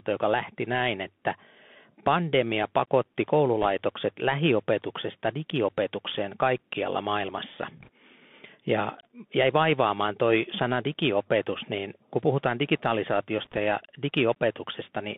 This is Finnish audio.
joka lähti näin, että pandemia pakotti koululaitokset lähiopetuksesta digiopetukseen kaikkialla maailmassa. Ja jäi vaivaamaan toi sana digiopetus, niin kun puhutaan digitalisaatiosta ja digiopetuksesta, niin